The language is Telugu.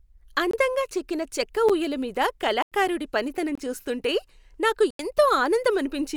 అందంగా చెక్కిన చెక్క ఊయల మీద కళాకారుడి పనితనం చూస్తుంటే నాకు ఎంతో ఆనందమనిపించింది.